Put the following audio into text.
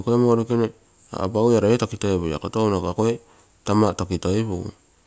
ikoi mourekene apagui la roie tokitoip ui, ako touno, ako akoi tamatokitoipu uu.